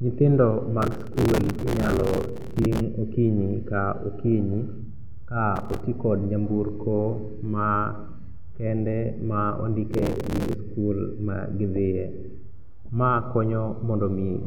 Nyithindo mag skul inyalo ting' okinyi ka okinyi ka otikod nyamburko makende ma ondike nying skul magidhie. Ma konyo mondo omi